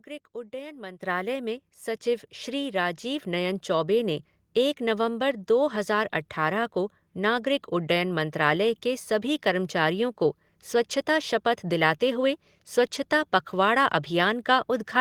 नागरिक उड्डयन मंत्रालय में सचिव श्री राजीव नयन चौबे ने एक नवंबर दो हज़ार अट्ठारह को नागरिक उड्डयन मंत्रालय के सभी कर्मचारियों को स्वच्छता शपथ दिलाते हुए स्वच्छता पखवाड़ा अभियान का उद्घाटन